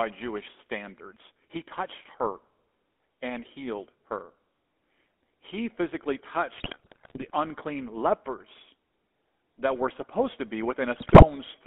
by Jewish standards. He touched her and healed her. He physically touched the unclean lepers that were supposed to be within a stone's